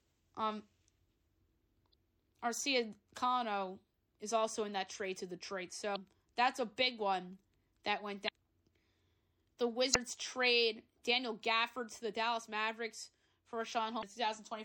um, Arcia Cano is also in that trade to Detroit. So um, that's a big one that went the Wizards trade Daniel Gafford to the Dallas Mavericks for Sean Holmes a 2024